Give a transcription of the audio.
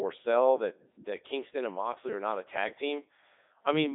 or sell that that Kingston and Moxley are not a tag team. I mean,